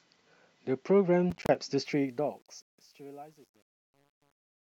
the programme traps the stray dogs sterilises them then